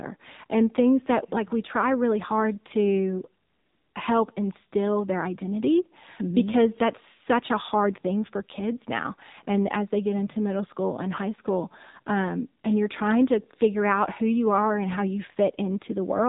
and things that like we try really hard to help instill their identity mm-hmm. because that's such a hard thing for kids now. And as they get into middle school and high school, um, and you're trying to figure out who you are and how you fit into the world,